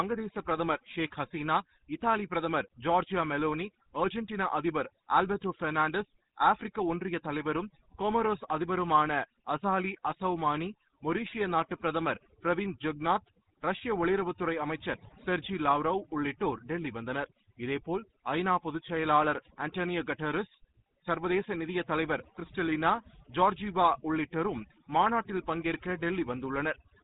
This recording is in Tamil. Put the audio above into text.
வங்கதேச பிரதமர் ஷேக் ஹசீனா இத்தாலி பிரதமர் ஜார்ஜியா மெலோனி அர்ஜென்டினா அதிபர் ஆல்பர்டோ பெர்னாண்டஸ் ஆப்பிரிக்க ஒன்றிய தலைவரும் கொமரோஸ் அதிபருமான அசாலி அசௌமானி மொரீஷிய நாட்டு பிரதமர் பிரவீன் ஜெக்நாத் ரஷ்ய வெளியுறவுத்துறை அமைச்சர் செர்ஜி லாவ்ரவ் உள்ளிட்டோர் டெல்லி வந்தனர் இதேபோல் ஐநா பொதுச் செயலாளர் ஆண்டனியோ கட்டரிஸ் சர்வதேச நிதிய தலைவர் கிறிஸ்டலினா ஜார்ஜிவா உள்ளிட்டரும் மாநாட்டில் பங்கேற்க டெல்லி வந்துள்ளனர்